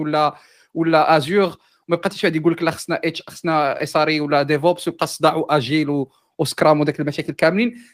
ولا ولا ازور ما بقى حتى شي واحد يقول لك لا خصنا اتش خصنا اس ار اي ولا ديفوبس يبقى الصداع واجيل وسكرام وداك المشاكل كاملين